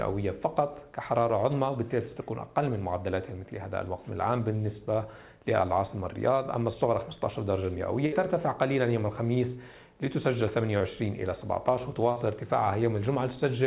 مئوية فقط كحرارة عظمى وبالتالي ستكون أقل من معدلاتها مثل هذا الوقت من العام بالنسبة للعاصمة الرياض أما الصغرى 15 درجة مئوية ترتفع قليلا يوم الخميس لتسجل 28 إلى 17 وتواصل ارتفاعها يوم الجمعة لتسجل